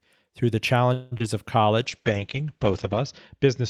through the challenges of college, banking, both of us, business